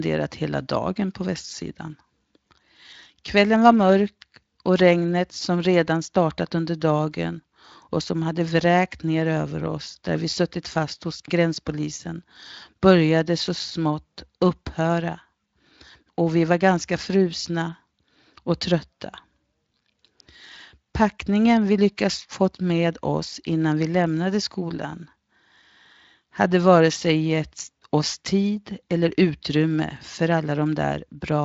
spenderat hela dagen på västsidan. Kvällen var mörk och regnet som redan startat under dagen och som hade vräkt ner över oss där vi suttit fast hos gränspolisen började så smått upphöra. Och vi var ganska frusna och trötta. Packningen vi lyckats fått med oss innan vi lämnade skolan hade vare sig gett oss tid eller utrymme för alla de där bra